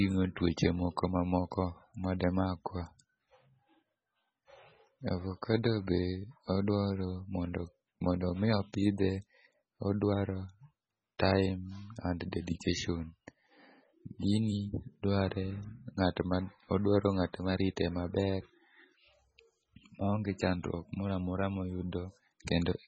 oging'o tuoche moko mamoko madi makwa. Avokado be odwaro mondo mondo mi opidhe, oduaro time and dedication. Gini dwarre ng'at man , odwaro ng'at marite maber maonge chandruok moro amora moyudo kendo